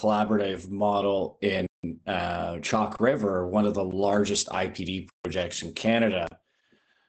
collaborative model in uh, Chalk River, one of the largest IPD projects in Canada.